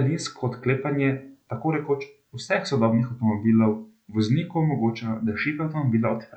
daljinsko odklepanje tako rekoč vseh sodobnih avtomobilov vozniku omogočajo, da šipe avtomobila odpre,